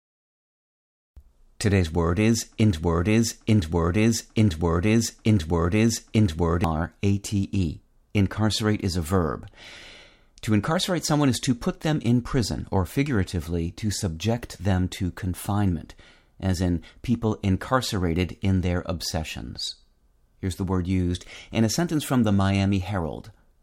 Today's word is R A T E. Incarcerate is a verb. To incarcerate someone is to put them in prison, or figuratively, to subject them to confinement, as in people incarcerated in their obsessions. Here's the word used in a sentence from the Miami Herald.